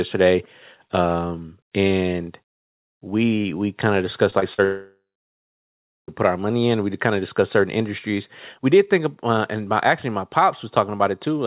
yesterday, um, and we we kind of discussed like certain could put our money in. We kind of discussed certain industries. We did think, of, uh, and my actually my pops was talking about it too.